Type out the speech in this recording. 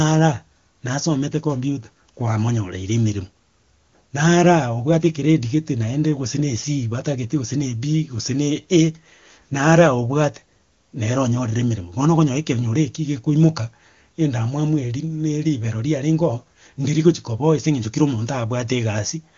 nare aa nasomete computer, kwamonyoreire emeremo, nare aa obwate egrade gete naende gose na ec batagete gose na eb gose na ea, nare aa obwate, nere onyorire emeremo. Bono okonyora ekenyoro eki gekoimoka endamwamu eria na ribero riarenge oo, ndiri gochi koboi ase eng'encho kera omonto aabwate egasi,